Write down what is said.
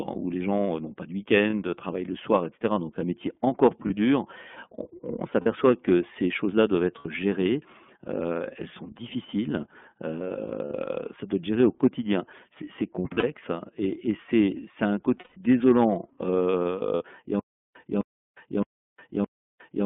où les gens n'ont pas de week-end, travaillent le soir, etc. Donc un métier encore plus dur, on, s'aperçoit que ces choses-là doivent être gérées. Euh, elles sont difficiles, euh, ça doit être géré au quotidien. C'est complexe et, et c'est un côté désolant euh, et en